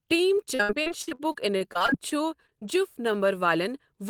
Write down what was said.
team چیمپیئن شپُک انعقاد چھُ جُف نمبر والٮ۪ن